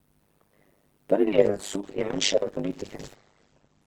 Prvi je zasuk Janševe politike.